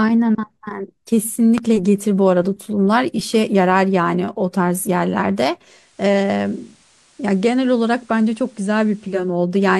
Aynen aynen. Kesinlikle getir bu arada tulumlar işe yarar yani o tarz yerlerde. Ee, ya genel olarak bence çok güzel bir plan oldu. Yani